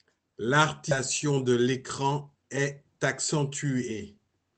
L'articulation de l'écran est accentuée.